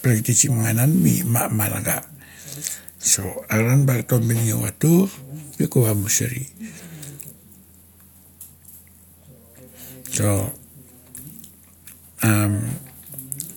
practicism ngan mi malanga. So are an ba komino a tour gi ko vamusuri. So umm